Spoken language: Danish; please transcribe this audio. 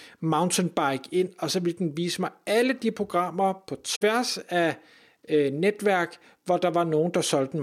mountainbike ind, og så ville den vise mig alle de programmer på tværs af øh, netværk, hvor der var nogen, der solgte en